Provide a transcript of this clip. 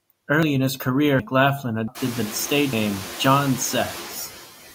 Early in his career, McLaughlin adopted the stage name "John Sex".